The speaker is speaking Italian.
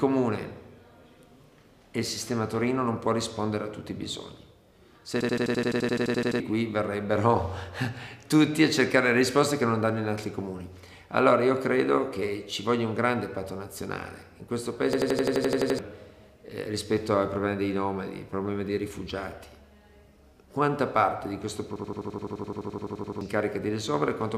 comune e il sistema Torino non può rispondere a tutti i bisogni. Se qui verrebbero tutti a cercare risposte che non danno in altri comuni. Allora io credo che ci voglia un grande patto nazionale. In questo paese decidere eh, rispetto al problema dei nomadi, al problema dei rifugiati. Quanta parte di questo problema incarica di risolvere e quanta